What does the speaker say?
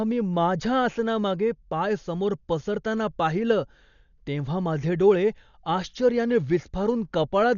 मी माझ्या आसनामागे पाय समोर पसरताना पाहिलं तेव्हा माझे डोळे आश्चर्याने विस्फारून कपाळात